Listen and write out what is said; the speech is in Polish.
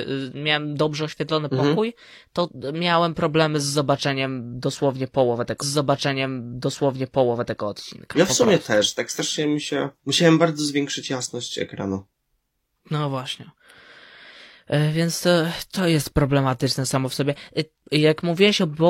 miałem dobrze oświetlony mhm. pokój, mhm. to miałem problemy z zobaczeniem dosłownie połowę tego odcinka. Ja w sumie prostu. też, tak strasznie mi się, musiałem bardzo zwiększyć jasność ekranu. No właśnie. E, więc to, to jest problematyczne samo w sobie. E, jak mówiłeś o